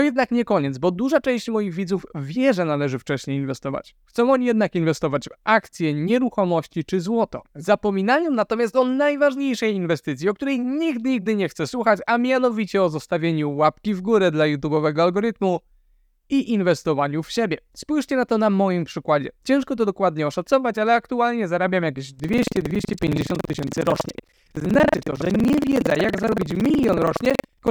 jednak nie koniec, bo duża część moich widzów wie, że należy wcześniej inwestować. Chcą oni jednak inwestować w akcje, nieruchomości czy złoto. Zapominają natomiast o najważniejszej inwestycji, o której nigdy, nigdy nie chce słuchać, a mianowicie o zostawieniu łapki w górę dla YouTube'owego algorytmu i inwestowaniu w siebie. Spójrzcie na to na moim przykładzie. Ciężko to dokładnie oszacować, ale aktualnie zarabiam jakieś 200-250 tysięcy rocznie. Znaczy to, że niewiedza jak zarobić milion rocznie